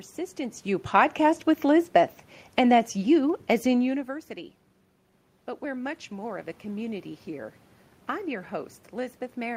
Persistence U podcast with Lizbeth, and that's you as in university. But we're much more of a community here. I'm your host, Lizbeth